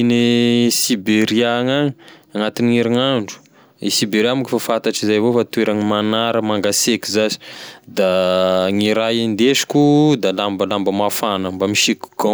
gn'ivahigny à Siberia gn'agny agnatign'erignandro, i Siberia monko efa fantatry zay avao fa toeragny magnara mangasiaky zash da gne raha indesiko da lambalamba mafagna da misiky gant